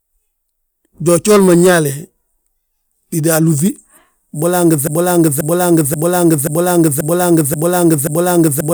jojooli ma nyaale, tita alúŧi mbolo han giŧile,